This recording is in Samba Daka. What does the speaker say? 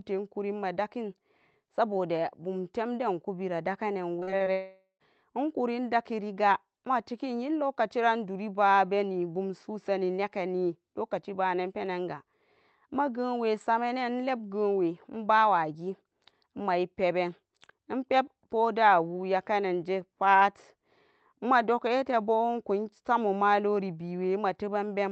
nmaku re nmadagen saboda bum tennden koh vera dagenen were unkuri dagari ga nmatiken locaci ran duri babe bum susani locaci banen penanga puden awo yaganan de kap maddugannatebo samo malore be we matebam ben